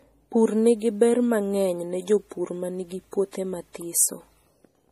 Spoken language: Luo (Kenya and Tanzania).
Pur nigi ber mangeny ne jopur manigi puohe mathiso.